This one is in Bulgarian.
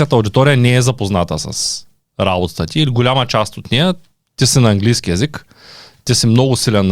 аудитория не е запозната с работата ти или голяма част от нея. Ти си на английски язик, ти си много силен на